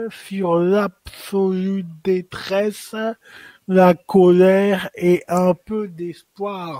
sur l'absolue détresse, la colère, et un peu d'espoir.